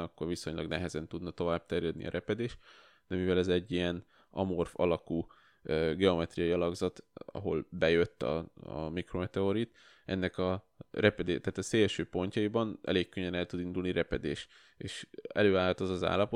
akkor viszonylag nehezen tudna tovább terjedni a repedés, de mivel ez egy ilyen amorf alakú geometriai alakzat, ahol bejött a, a mikrometeorit, ennek a repedé, tehát a szélső pontjaiban elég könnyen el tud indulni repedés, és előállt az az állapot,